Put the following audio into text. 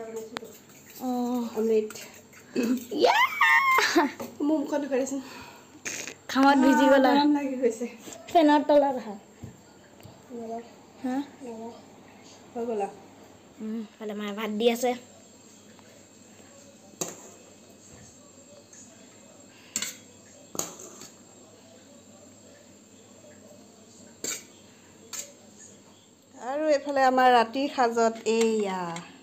ফেনৰ তলত হা ফালে মায়ে ভাত দি আছে আৰু এইফালে আমাৰ ৰাতিৰ সাজত এইয়া